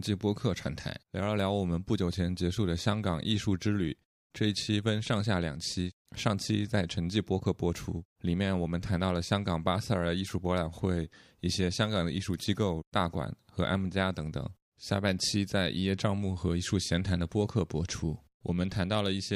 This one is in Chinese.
记播客谈台，聊了聊我们不久前结束的香港艺术之旅。这一期分上下两期，上期在陈记播客播出，里面我们谈到了香港巴塞尔艺术博览会、一些香港的艺术机构、大馆和 M 家等等。下半期在一叶障目和艺术闲谈的播客播出，我们谈到了一些